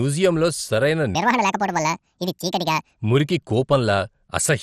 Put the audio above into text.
మ్యూజియంలో సరైన నిర్వహణ లేకపోవడం వల్ల ఇది చీకటిగా, మురికి కూపంలా,